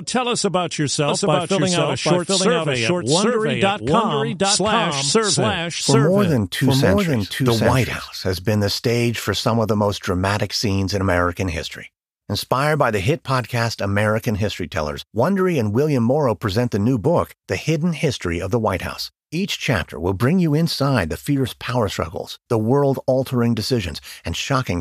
tell us about yourself by filling out a short survey at wondery.com/survey. For more than two centuries, the White House has been the stage for some of the most dramatic scenes in American history. Inspired by the hit podcast American History Tellers, Wondery and William Morrow present the new book, The Hidden History of the White House. Each chapter will bring you inside the fierce power struggles, the world-altering decisions, and shocking